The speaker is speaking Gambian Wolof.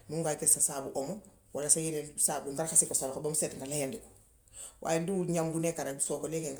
mun nga jël sa saabu omo walla sa yeneen saabu raxase ko sa loxo ba mu set nga layandi ko waaye duhut ñam wu nekka rekk soo ko lekkee nga